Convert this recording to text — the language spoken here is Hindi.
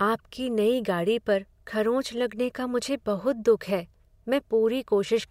आपकी नई गाड़ी पर खरोंच लगने का मुझे बहुत दुख है। मैं पूरी कोशिश